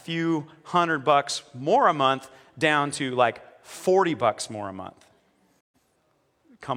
few hundred bucks more a month down to like 40 bucks more a month. Come